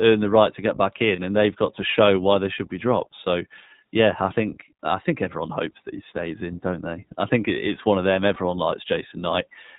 earn the right to get back in, and they've got to show why they should be dropped. So, yeah, I think I think everyone hopes that he stays in, don't they? I think it's one of them. Everyone likes Jason Knight.